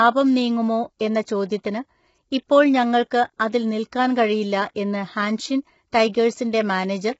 ശാപം നീങ്ങുമോ എന്ന ചോദ്യത്തിന്, ഇപ്പോൾ ഞങ്ങൾക്ക് അതിൽ നിൽക്കാൻ കഴിയില്ല എന്ന് ഹാൻഷിൻ ടൈഗേഴ്സിന്‍റെ മാനേജർ